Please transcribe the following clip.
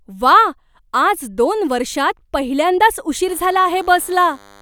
व्वा, आज दोन वर्षांत पहिल्यांदाच उशीर झाला आहे बसला.